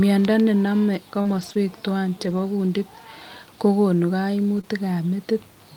Miondo nename komoswek twan chebo kundit kogonu kaimutikab metit